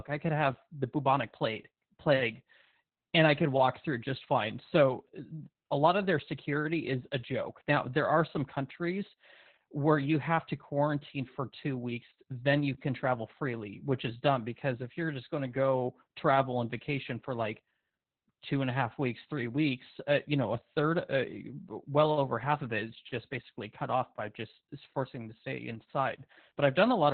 I could have the bubonic plague, plague and I could walk through just fine. So a lot of their security is a joke. Now, there are some countries where you have to quarantine for two weeks, then you can travel freely, which is dumb because if you're just going to go travel and vacation for like two and a half weeks, three weeks, uh, you know, a third, uh, well over half of it is just basically cut off by just forcing to stay inside. But I've done a lot